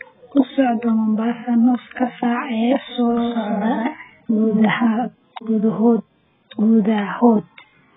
u socda Mombasa nuska saac ee soo socda gudahood